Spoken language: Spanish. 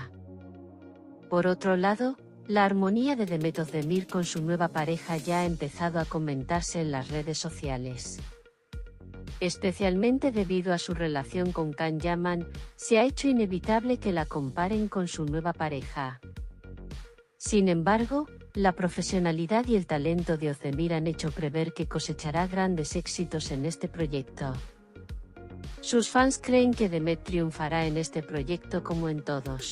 Por otro lado, la armonía de Demet Demir con su nueva pareja ya ha empezado a comentarse en las redes sociales. Especialmente debido a su relación con Kan Yaman, se ha hecho inevitable que la comparen con su nueva pareja. Sin embargo, la profesionalidad y el talento de Ozemir han hecho prever que cosechará grandes éxitos en este proyecto. Sus fans creen que Demet triunfará en este proyecto como en todos.